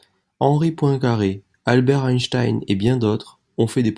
Henri Poincaré, Albert Einstein et bien d'autres ont fait des